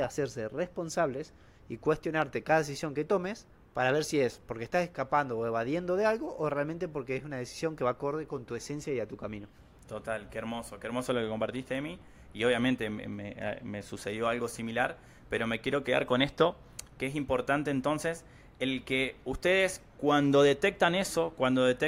hacerse responsables y cuestionarte cada decisión que tomes para ver si es porque estás escapando o evadiendo de algo o realmente porque es una decisión que va acorde con tu esencia y a tu camino. Total, qué hermoso, qué hermoso lo que compartiste, mí Y obviamente eh, me sucedió algo similar, pero me quiero quedar con esto, que es importante entonces el que ustedes cuando detectan eso, cuando